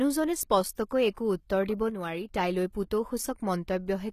মানুহজনে স্পষ্টকৈ একো উত্তৰ দিব নোৱাৰি তাইলৈ পুতৌসূচক মন্তব্য়হে